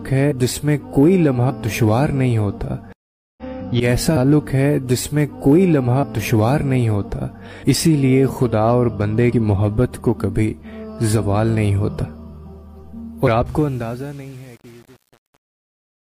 है जिसमें कोई लम्हा दुशवार नहीं होता ये ऐसा ताल्लुक है जिसमें कोई लम्हा दुशवार नहीं होता इसीलिए खुदा और बंदे की मोहब्बत को कभी जवाल नहीं होता आपको अंदाज़ा नहीं है कि ये जो सजदा होता है ना